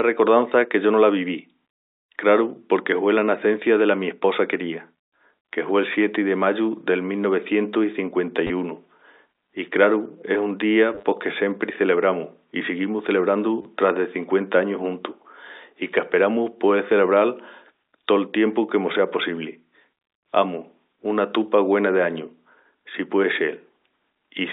recordança que yo no la viví, craru, porque hue la nacencia dela mi esposa quería, que hue'l sieti de mayu del mil novecientus i cinqüenta-i-unu. I craru, es un día pos que siempri celebramus i siguimus celebrandu tras de cinqüenta añus juntus i qu'asperamus poel celebral tol tiempu que mos sea possibli. Amus, una tupa güena d'añus, si puei sel i si